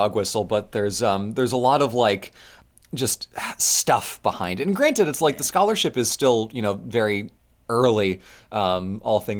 dog whistle, but there's um, there's a lot of like just stuff behind it. And granted, it's like the scholarship is still you know very early, um, all things